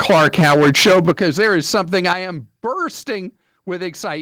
Clark Howard Show because there is something I am bursting with excitement